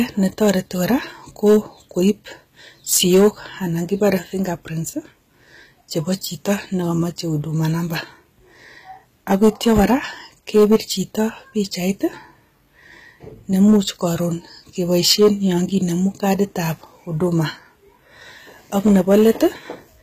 netoreti kora, ko koip siok anan kopore, fingerprints, chepo chito nekomoche huduma namba. Akityo kora kepir chito pichait, nemuch koron keboisien yon kinemu kaditab huduma. Ak nebo let ii,